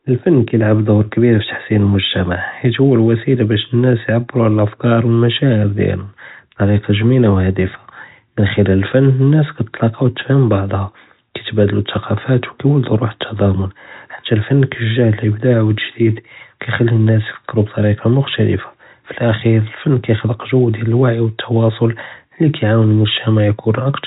אֶל-פַּן קַיְּלַעַב דּוּר קְבִיר פִתְחִסֵּן אֶל-מֻגְתַמַע חַיַת הוּא אֶל-וַסִילָה בַּשּׁ נַאס יְעַבְּרוּ עַל אַפְכּאר וְאֶל-מַשַׁאעֶר דְיַאלְהֶם בִּטְרִיקַה גְּמִילָה וְהַאדְפָּה, מִן חִלَال אֶל-פַּן אֶל-נּאס קַתְלָאקָא וּתְפַהַּם בְּעְדָ'הָא, קַיְּתְבַּלְדְּלוּ תַּקַּלוּפַּאת וְיוֹלְדוּ רוּח תַּضַאמּוּן, חַתָּא אֶל-פַּן קַיְּשַּׁגַּע עַל אִבְדַּاع וְתַגְדִיד, קַיְּخַלִּי אֶל-נּאס יְפַּכְּרוּ בִּטְרִיקַה מֻכְתַלֶּפָה. פִּלְחֵ'יר אֶל-פַּן קַיְּכְלִק גּוּ דִיַאל אֶל-וַעִי וְאֶל-תִּוְاصְל לִי קַיְּעַוֶּן אֶל-מֻגְתַמַע יְכוּן אַכְתַּר